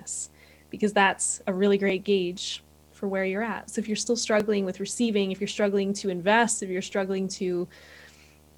because that's a really great gauge for where you're at. So if you're still struggling with receiving, if you're struggling to invest, if you're struggling to